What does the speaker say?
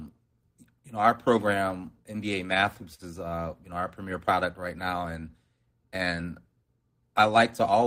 you know our program NBA Math Hoops is uh, you know our premier product right now, and and I like to